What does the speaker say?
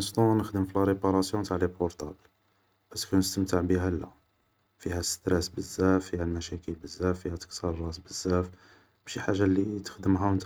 لانستون نخدم في لارباراسيون تاع لي بورطابل, ايسكو نستمتع فيها ؟ لا, فيها ستراس بزاف, فيها المشاكل بزاف, فيها تكسار الراس بزاف, ماشي حاجة اللي تخدمها و نتا